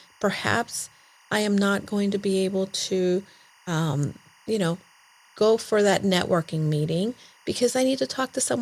perhaps I am not going to be able to, um, you know, go for that networking meeting because I need to talk to someone